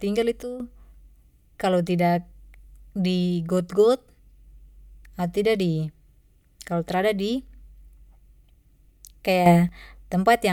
tinggal itu kalo tidak di got-got ato tidak di, kalo trada di kaya tempat